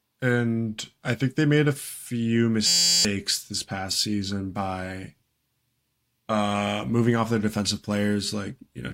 And I think they made a few mistakes this past season by uh, moving off their defensive players like, you know,